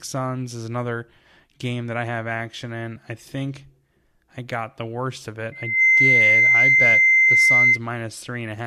Suns is another game that I have action in. I think I got the worst of it. I did. I bet the Suns minus three and a